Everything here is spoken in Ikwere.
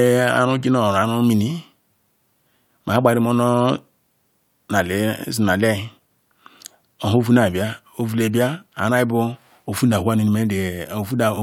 tinu ora eru mim ma n ha bayini monor zi nu ci ouu nnebia ouch bih erua bu ouuda